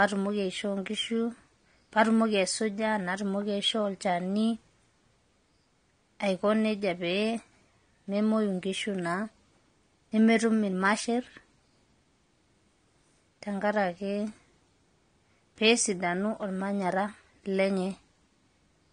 paatumoki aishoo inkishu, paatumoki aisuja natumoki aishoo olchani aikoneja peememoi inkishu naa, nemetum irmasherr tengaraki peesidanu ormanyarra lenyee.